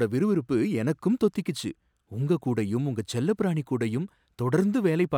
விறுவிறுப்பு எனக்கும் தொத்திகிச்சு! உங்க கூடயும் உங்க செல்லப்பிராணி கூடயும் தொடர்ந்து வேலை